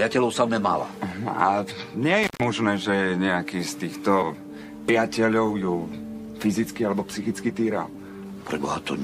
Priateľov samozrejme mala. A nie možné, že nejaký z týchto priateľov ju fyzicky alebo psychicky týral? Preboha, to